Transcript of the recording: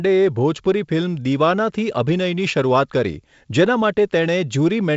પાંડેએ ભોજપુરી ફિલ્મ દીવાનાથી અભિનયની શરૂઆત કરી, જેના માટે તેણે જ્યુરી